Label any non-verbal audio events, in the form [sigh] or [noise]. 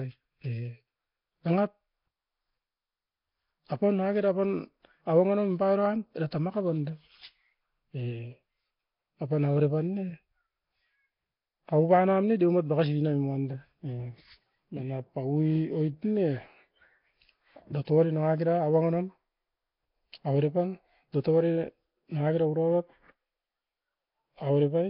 e. Dangat apaun nangakera apan abongo nimpa uruain era tamaka wanda. E apan avere pann ne kaupa namit deomait makasunoi muanda nin, manap paui oit ne datoan nangakera awanga nom avere pam [noise] dotovari nangakera purauat, avere pai